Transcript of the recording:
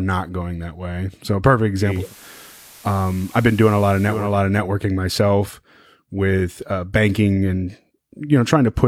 not going that way so a perfect example yeah. for me um, i've been doing a lot of networking myself with uh, banking and you know trying to push